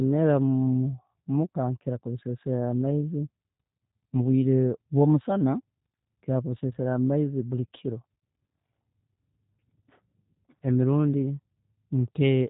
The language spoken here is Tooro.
﻿Ebimera mu- muka nkira kubiseesera amaizi, mubwiire bwomusana nkira kubiseesera amaizi buri kiro emirundi nk'ena